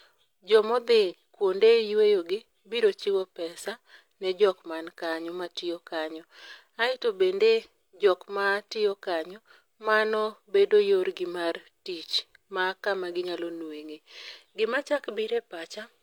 joma odhi kuonde yweyogi bro chiwo pesa ne jok man kanyo ma tiyo kanyo. Aito bende ,jok matiyo kanyo mano bedo yorgi mar tich ma kama ginyalo nweng'e. Gima chak biro e pacha